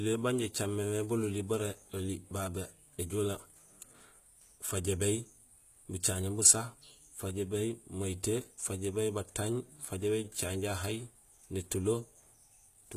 baan injé ijaméén mé bololi bara babé oli éjoola: fajébéy bucaŋéén busa, fajébéy mahitee, fajébéy batanje, fajébéy jijaŋéén jahaay nétulo